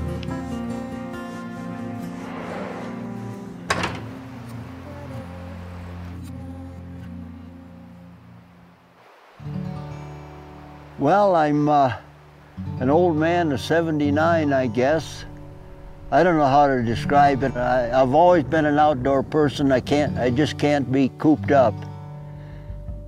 Well, I'm uh, an old man of 79, I guess. I don't know how to describe it. I, have always been an outdoor person. I can't, I just can't be cooped up.